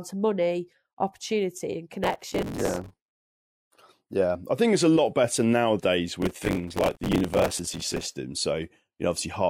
to money opportunity and connections yeah yeah i think it's a lot better nowadays with things like the university system so you know, obviously